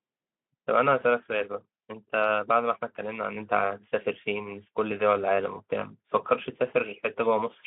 طب أنا هسألك سؤال بقى أنت بعد ما احنا اتكلمنا عن أنت هتسافر فين في كل دول العالم وبتاع مفكرش تسافر حتة جوه مصر